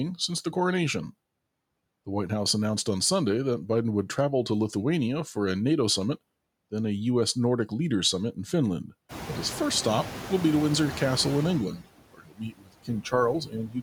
since the coronation. The White House announced on Sunday that Biden would travel to Lithuania for a NATO summit, then a U.S. Nordic Leaders Summit in Finland. But his first stop will be to Windsor Castle in England, where he'll meet with King Charles and